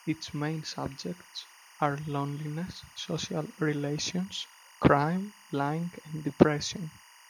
Its main subjects are loneliness, social relations, crime, lying and depression.